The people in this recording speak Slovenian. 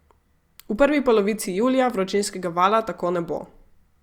V prvi polovici julija vročinskega vala tako ne bo.